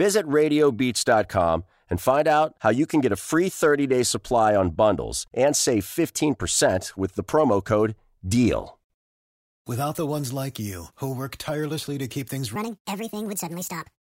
Visit radiobeats.com and find out how you can get a free 30 day supply on bundles and save 15% with the promo code DEAL. Without the ones like you, who work tirelessly to keep things running, everything would suddenly stop.